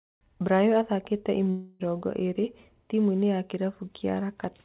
Brayo athakĩte imera mĩrongo ĩrĩ timu-inĩ ya kĩrabu kĩa Rakati.